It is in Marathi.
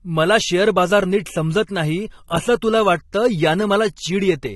मला शेअर बाजार नीट समजत नाही असं तुला वाटतं यानं मला चीड येते.